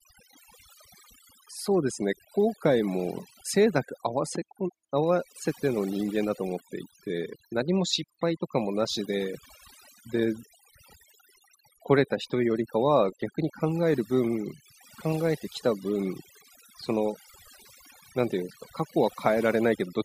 そうですね。後悔も清濁合わせこ、合わせての人間だと思っていて、何も失敗とかもなしで、で、来れた人よりかは逆に考える分、考えてきた分、その、なんていうんですか、過去は変えられないけど、ど